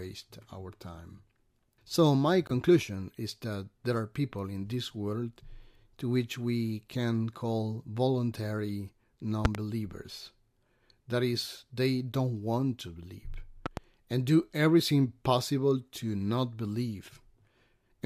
waste our time. So, my conclusion is that there are people in this world to which we can call voluntary non believers. That is, they don't want to believe and do everything possible to not believe.